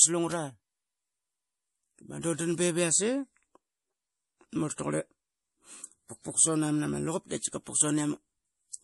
lungara dodran beviase. murltugrle vukpuk sona mna malaqup vukpuk sone